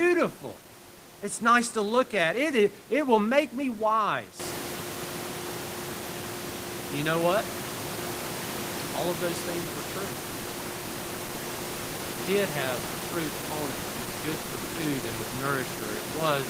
beautiful. It's nice to look at. It, it, it will make me wise. You know what? All of those things were true. It did have fruit on it that was good for food and would nourish her. It was